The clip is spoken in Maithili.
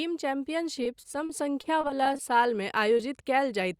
टीम चैम्पियनशिप सम सङ्ख्या वला सालमे आयोजित कयल जाइत